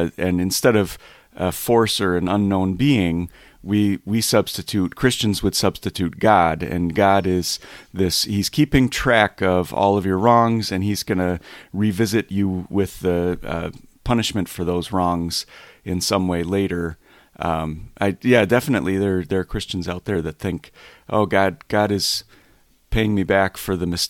and instead of a force or an unknown being, we, we substitute, Christians would substitute God. And God is this, He's keeping track of all of your wrongs and He's going to revisit you with the uh, punishment for those wrongs in some way later. Um, I yeah, definitely there there are Christians out there that think, oh God, God is paying me back for the